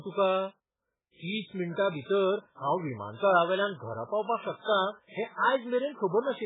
तुका! तीस मिनटां भितर हांव विमानतळावेल्यान घरा पावपाक शकता हें आयज मेरेन खबर नाशिल्लें